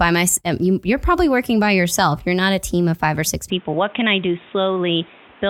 by my um, you, you're probably working by yourself. You're not a team of 5 or 6 people. What can I do slowly